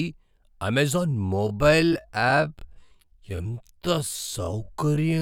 Amazon mobile app ఎంత సౌకర్యంగా